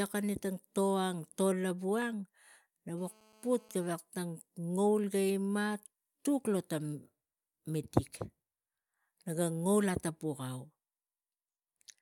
vekani to ang e nak wuk puk tabng ngoul ga matuk lo miting naga ngoul atapuk.